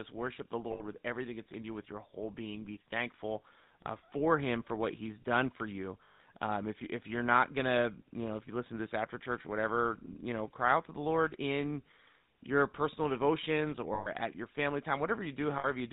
Just worship the Lord with everything that's in you, with your whole being. Be thankful uh, for Him for what He's done for you. Um, if you, if you're not gonna, you know, if you listen to this after church, whatever, you know, cry out to the Lord in your personal devotions or at your family time, whatever you do, however you